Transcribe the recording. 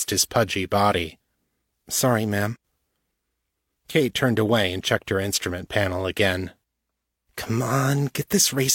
his pudgy body. Sorry, ma'am. Kate turned away and checked her instrument panel again. Come on, get this race